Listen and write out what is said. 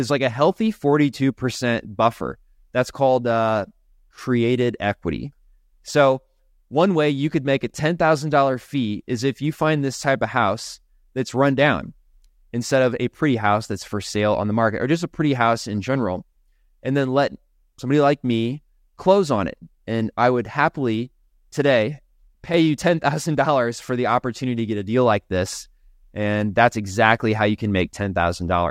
is like a healthy 42% buffer. That's called uh, created equity. So, one way you could make a $10,000 fee is if you find this type of house that's run down instead of a pretty house that's for sale on the market or just a pretty house in general, and then let somebody like me close on it. And I would happily today pay you $10,000 for the opportunity to get a deal like this. And that's exactly how you can make $10,000.